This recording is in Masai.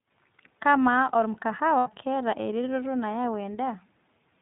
kamaa ormkahawa keeta ereteto nayau edaa